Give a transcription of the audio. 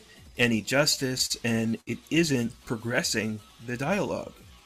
any justice and it isn't progressing the dialogue.